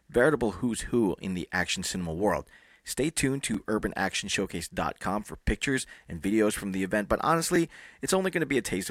veritable who's who in the action cinema world. Stay tuned to urbanactionshowcase.com for pictures and videos from the event, but honestly, it's only going to be a taste